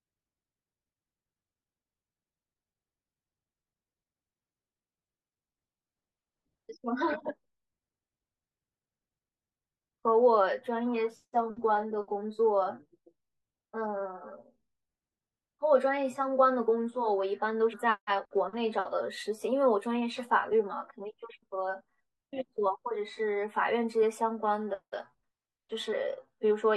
和我专业相关的工作，嗯，和我专业相关的工作，我一般都在国内找的实习，因为我专业是法律嘛，肯定就是和律所或者是法院这些相关的，就是比如说